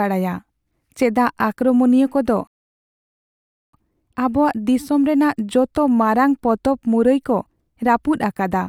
ᱵᱟᱰᱟᱭᱟ ᱪᱮᱫᱟᱜ ᱟᱠᱨᱚᱢᱚᱱᱤᱭᱟᱹ ᱠᱚ ᱫᱚ ᱟᱵᱚᱣᱟᱜ ᱫᱤᱥᱚᱢ ᱨᱮᱱᱟᱜ ᱡᱚᱛᱚ ᱢᱟᱨᱟᱝ ᱯᱚᱛᱚᱵ ᱢᱩᱨᱟᱹᱭ ᱠᱚ ᱨᱟᱹᱯᱩᱫ ᱟᱠᱟᱫᱼᱟ